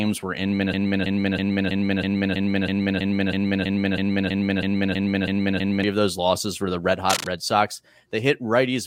games were in Minnesota. of those losses were the Red Hot Red Sox. They hit righties